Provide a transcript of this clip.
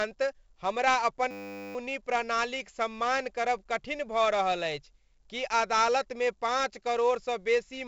हमरा अपन कानूनी प्रणालीक सम्मान करब कठिन भऽ रहल अछि कि अदालतमे पाँच करोड़सँ बेसी